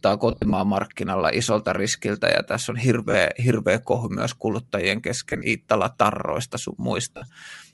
kotimaan markkinalla isolta riskiltä ja tässä on hirveä, hirveä kohu myös kuluttajien kesken Iittala-tarroista sun muista.